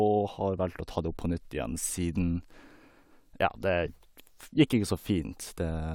Og har valgt å ta det opp på nytt igjen siden, ja, det f gikk ikke så fint, det